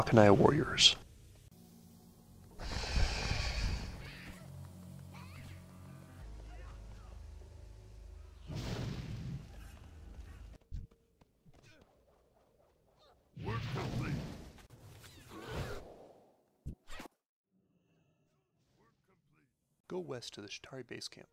Auchenai Warriors. Go west to the Sha'tari base camp